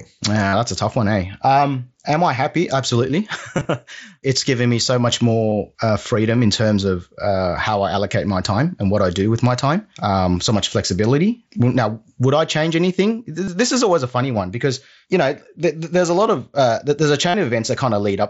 Yeah, that's a tough one, eh? Um, am I happy? Absolutely. it's given me so much more uh, freedom in terms of uh, how I allocate my time and what I do with my time. Um, so much flexibility. Now, would I change anything? This is always a funny one because you know th- there's a lot of uh, th- there's a chain of events that kind of lead up